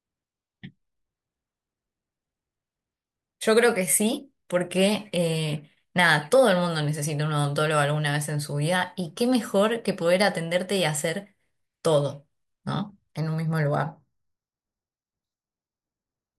Yo creo que sí, porque eh, nada, todo el mundo necesita un odontólogo alguna vez en su vida y qué mejor que poder atenderte y hacer todo, ¿no? En un mismo lugar.